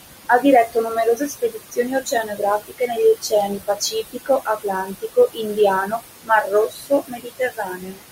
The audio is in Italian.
Ha diretto numerose spedizioni oceanografiche negli Oceani Pacifico, Atlantico, Indiano, Mar Rosso, Mediterraneo.